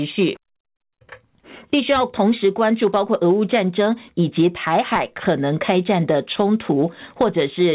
续，必须要同时关注包括俄乌战争以及台海可能开战的冲突，或者是